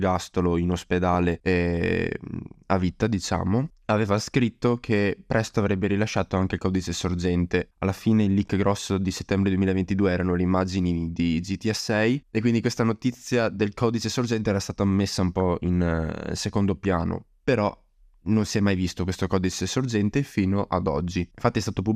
all'ergastolo in ospedale eh, a vita, diciamo, aveva scritto che presto avrebbe rilasciato anche il codice sorgente. Alla fine il leak grosso di settembre 2022 erano le immagini di GTA 6 e quindi questa notizia del codice sorgente era stata messa un po' in eh, secondo piano. Però non si è mai visto questo codice sorgente fino ad oggi. Infatti è stato